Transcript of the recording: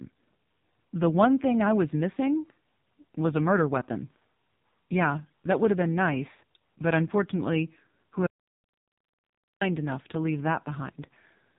him? The one thing I was missing was a murder weapon. Yeah, that would have been nice, but unfortunately, whoever kind enough to leave that behind,